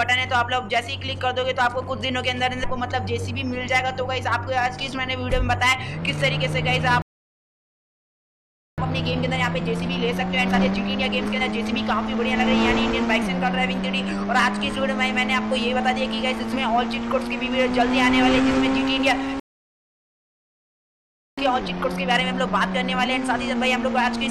button है तो आप लोग जैसे ही क्लिक कर दोगे तो आपको कुछ दिनों के अंदर आपको मतलब जेसीबी मिल जाएगा तो गाइस आपको आज की मैंने वीडियो में बताया किस तरीके से गाइस आप अपने गेम के अंदर यहाँ पे जेसीबी ले सकते हो बाइक आ रही है जी इंडिया गेम्स के अंदर जेसीबी काफ़ी बढ़िया लग रही है यानी Indian bikes and driving theory और आज की वीडियो में मैंने आपको ये बता दिया कि गाइस इसमें ऑल चिट कोड्स की भी वीडियो जल्दी आने वाली है जिसमें जीटी इंडिया के ऑल चिट कोड्स के बारे में हम लोग बात करने वाले हैं एंड साथ ही साथ भाई हम लोग आज की इस